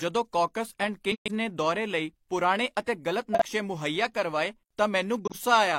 ਜਦੋਂ Cox and Kings ਨੇ ਦੌਰੇ ਲਈ ਪੁਰਾਣੇ ਅਤੇ ਗ਼ਲਤ ਨਕਸ਼ੇ ਮੁਹੱਈਆ ਕਰਵਾਏ ਤਾਂ ਮੈਨੂੰ ਗੁੱਸਾ ਆਇਆ।